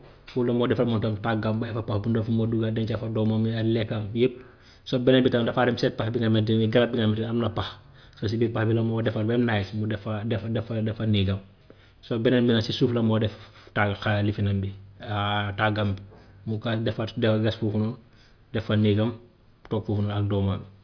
foofu la moo defar moom tam tàggam bàyyi fa pax bu ndaw fu moo dugga denc fa doomam yi ak lekka bi yëpp. So beneen bi tamit dafaa dem seet pax bi nga xamante ni garab bi nga xamante ne am na pax, so si biir pax bi la moo defar ba mu nice mu def fa def def fa def fa néegam. So beneen si suuf la moo def ta- xaa lifinam bi tàggam bi, mu kaa defar su dee foofu noonu def fa néegam, toog foofu noonu ak doomam.